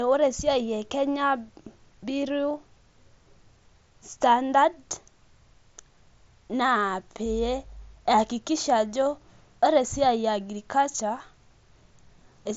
ore esiaai e kenya biriu standard na piakikisha ajo ore esiai e agriculture